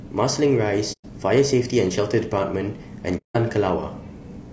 Marsiling Rise Fire Safety and Shelter department and Jalan Kelawar